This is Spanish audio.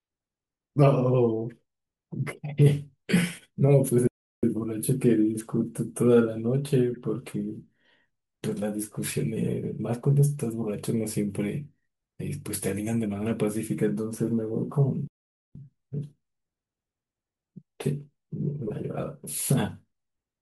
No, no, pues el borracho que discute toda la noche porque pues las discusiones, más cuando estás borracho, no siempre, eh, pues terminan de manera pacífica, entonces me voy con, sí, una llorada.